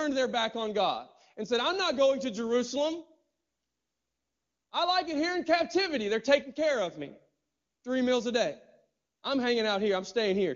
turned their back on God and said, I'm not going to Jerusalem. I like it here in captivity. They're taking care of me. Three meals a day. I'm hanging out here. I'm staying here.